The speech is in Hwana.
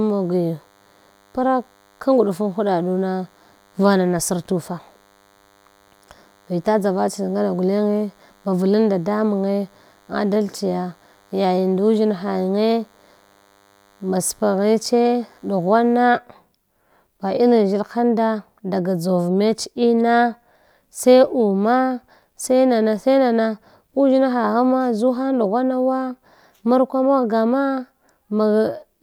mogi paraka ngudfum huɗaɗuna vanana sartu fa vita dʒaratse ngama gulange mavlan dadamange adalciya yaying nduʒshinhayinge ma spanghiche ɗughwana ba inlan ʒshilanda daga dʒor mech ina tse uma tse nana seh nana uʒshinhaghma ʒuhang digwanawa markwa kaghga magan.